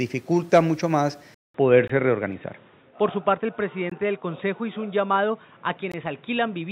dificulta mucho más poderse reorganizar. Por su parte, el presidente del Consejo hizo un llamado a quienes alquilan